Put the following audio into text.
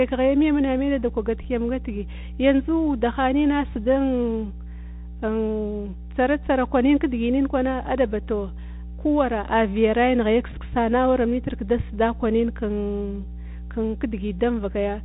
keghaya mian kwana maya dadakwa gafkiyam gatigi. yanzu udahana a sidiv tsare-tsare kwanin kwan kuwara aviyarabi ghaya kiskisana awaramitir kidigit damvakaya,